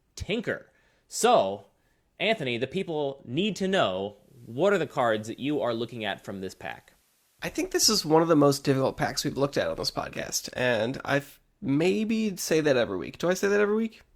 Tinker. So, Anthony, the people need to know what are the cards that you are looking at from this pack? I think this is one of the most difficult packs we've looked at on this podcast, and I've maybe say that every week. Do I say that every week?